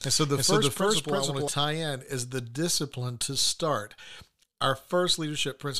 And so the first principle I want to tie in is the discipline to start. Our first leadership principle